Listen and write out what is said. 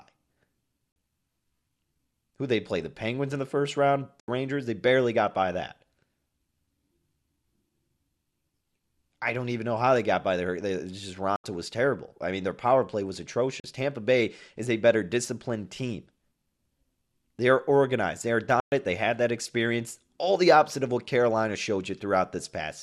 who they play the Penguins in the first round, Rangers, they barely got by that. I don't even know how they got by there. just Raanta was terrible. I mean, their power play was atrocious. Tampa Bay is a better disciplined team. They are organized. They are dominant. They had that experience. All the opposite of what Carolina showed you throughout this past